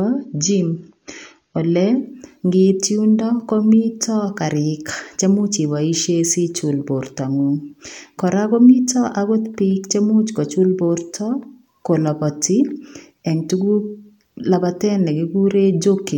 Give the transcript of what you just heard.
Gym ole ngiit yundaa komitaa gariik che muuch ibaisheen sijuul bortangung kora komitaa akoot biik chemuuch kochul bortoo kolabatii en tuguuk labaten nekikureen joking